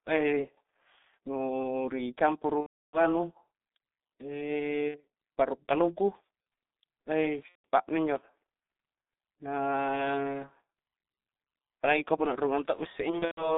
eih nuu ri campuru anu paru' kaluku eih sipa'na injo na apalagi ka punna rurungang to' misse injo